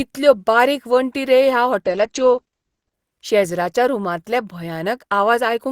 कितल्यो बारीक वण्टी रे ह्या होटॅलाच्यो. शेजराच्या रुमांतले भयानक आवाज आयकूंक